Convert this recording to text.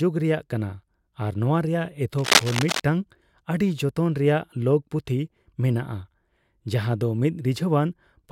ᱡᱩᱜᱽ ᱨᱮᱭᱟᱜ ᱠᱟᱱᱟ ᱟᱨ ᱱᱚᱣᱟ ᱨᱮᱭᱟᱜ ᱮᱛᱚᱦᱚᱵ ᱠᱷᱚᱱ ᱢᱤᱫᱴᱟᱝ ᱟᱹᱰᱤ ᱡᱚᱛᱚᱱ ᱨᱮᱭᱟᱜ ᱞᱚᱜᱽ ᱯᱩᱛᱷᱤ ᱢᱮᱱᱟᱜᱼᱟ, ᱡᱟᱦᱟᱸ ᱫᱚ ᱢᱤᱫ ᱨᱤᱡᱷᱟᱹᱣᱟᱱ